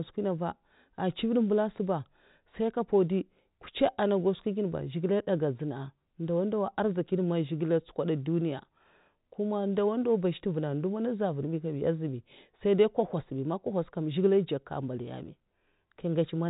skwina nva èhn ncivèd mbèlasaba sèi nkè mpow dèi mkucha nagau skwi nginè ba adaganjina ndowa ndowa narzikin man zhigilè ntsukwoda a duniya kuma ndowa ndowa ba nszèh ntèvunna ndo man zhè mvun bi kabi sata azuybi sai dèi man nkwo nhwasbi man nkè nhwaskam nkè nziya mbalin'bi nkè ngèts mana